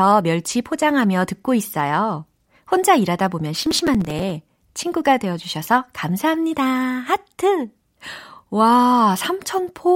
멸치 포장하며 듣고 있어요. 혼자 일하다 보면 심심한데 친구가 되어주셔서 감사합니다. 하트! 와, 삼천포.